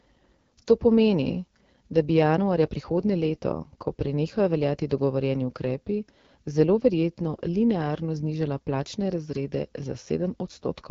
To pomeni, da bi januarja prihodnje leto, ko prenehajo veljati dogovorjeni ukrepi, zelo verjetno linearno znižala plačne razrede za sedem odstotkov.